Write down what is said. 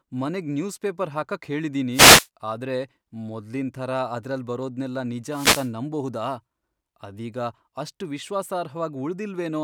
ಮನೆಗ್ newspaper ಹಾಕಕ್ ಹೇಳಿದೀನಿ. ಆದ್ರೆ ಮೊದ್ಲಿನ್ ಥರ ಅದ್ರಲ್ಲ್ ಬರೋದ್ನೆಲ್ಲ ನಿಜ ಅಂತ ನಂಬ್ಬಹುದಾ, ಅದೀಗ ಅಷ್ಟ್ ವಿಶ್ವಾಸಾರ್ಹವಾಗ್ ಉಳ್ದಿಲ್ವೇನೋ